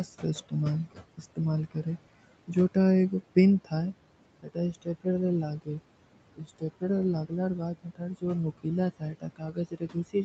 ଇସ୍ଟମାଲ କରେଂ। ଜୋ ତା ଏକ ପିନ ଥା, ଇତା ଇସ୍ଟେପ୍ରେଡ ଲେ ଲାଗେ। ଇସ୍ଟେପ୍ରେଡ ଲାଗଲାର ବାତ, ଇତା ଜୋ ନୁଖୀଲା ଥା, ଇତା କାଗଜ ରେ ଗୁଶୀ ଜାଏ,